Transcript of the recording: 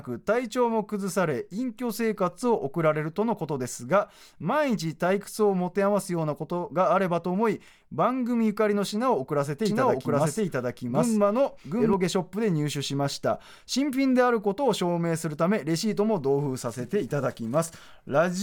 く体調も崩され隠居生活を送られるとのことですが毎日退屈を持て余すようなことがあればと思い番組ゆかりの品を送らせていただきます群馬のエロゲショップで入手しました新品であることを証明するためレシートも同封させていただきますラジ